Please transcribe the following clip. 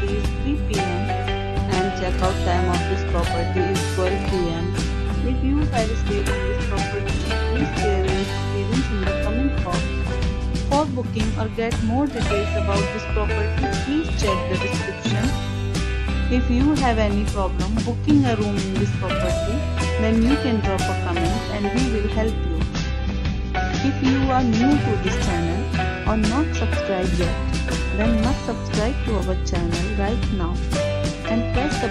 is 3 pm and check-out time of this property is 12 pm property. Please share your experience in the comment box. For booking or get more details about this property, please check the description. If you have any problem booking a room in this property, then you can drop a comment and we will help you. If you are new to this channel or not subscribed yet, then must subscribe to our channel right now and press the